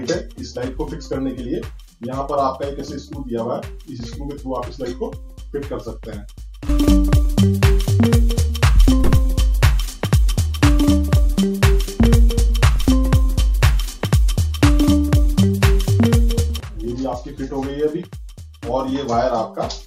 है इस लाइट को फिक्स करने के लिए यहाँ पर आपका एक ऐसे स्क्रू दिया हुआ है इस स्क्रू के थ्रू आप इस लाइट को फिट कर सकते हैं ये भी आपकी फिट हो गई है अभी और ये वायर आपका